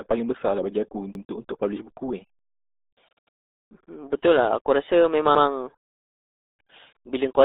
paling besar lah bagi aku untuk untuk publish buku ni. Hmm, betul lah. Aku rasa memang bila kau